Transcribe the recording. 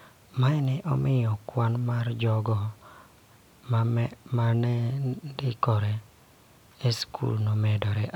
Mae ne omiyo kwan mar jogo ma ne ndikore e skul omedore